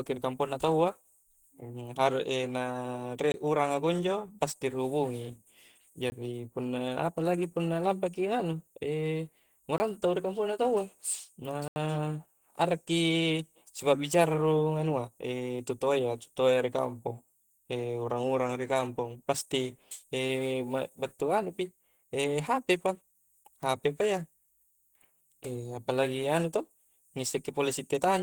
ki ri kampongna taua na are na riek uranga kunjo pasti ri hubungi i jari punna apalagi punna lampaki anu merantau ri kampongna taua na arakki sipakbicara rung anua tutoayya-tutoayya ri kampong urang-uranga ri kampong pasti battu anu pi hp pa-hp pa iya apalagi anu to ngisekki pole sitte